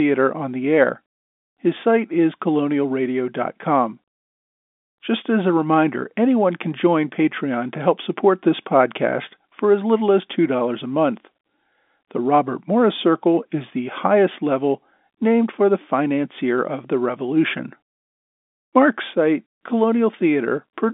Theater on the Air. His site is colonialradio.com. Just as a reminder, anyone can join Patreon to help support this podcast for as little as $2 a month. The Robert Morris Circle is the highest level named for the financier of the revolution. Mark's site, Colonial Theater,